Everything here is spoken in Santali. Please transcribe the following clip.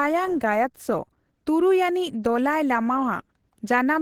ᱥᱟᱝᱭᱟᱝ ᱜᱟᱭᱟᱛᱥᱚ ᱛᱩᱨᱩᱭ ᱟᱹᱱᱤᱡ ᱫᱟᱞᱟᱭᱤ ᱞᱟᱢᱟ ᱟᱜ ᱡᱟᱱᱟᱢ